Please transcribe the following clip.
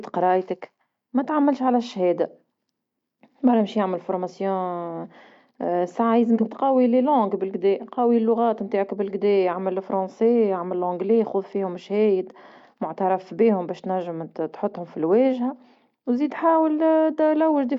قرايتك ما تعملش على الشهادة، برا أمشي أعمل تكوين ساعة لازمك تقوي اللغات بالكدا، قوي اللغات نتاعك عمل الفرونسي. عمل لونجلي. خذ فيهم شهايد معترف بيهم باش تحطهم في الواجهة، وزيد حاول إبحث